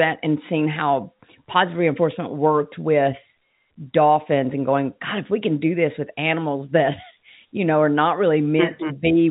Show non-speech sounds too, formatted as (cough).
that and seen how positive reinforcement worked with dolphins and going, God, if we can do this with animals that, (laughs) you know, are not really meant to mm-hmm. be